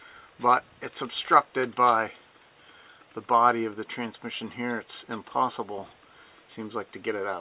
but it's obstructed by the body of the transmission here. It's impossible, seems like, to get it out.